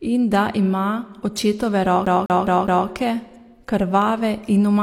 In da ima očetove roke, krvave in